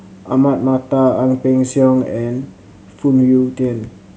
Ahmad Mattar Ang Peng Siong and Phoon Yew Tien